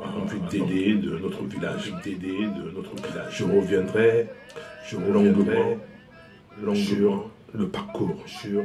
Bangui, en vue d'aider de notre village. Je reviendrai longuement sur